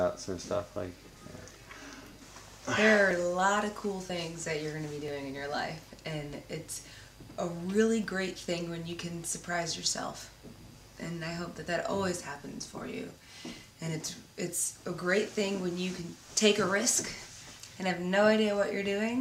out some stuff like. Yeah. There are a lot of cool things that you're going to be doing in your life, and it's a really great thing when you can surprise yourself. And I hope that that always happens for you. And it's it's a great thing when you can take a risk and have no idea what you're doing